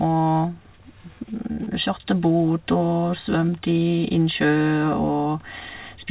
Og vi kjørte båt og svømte i innsjø og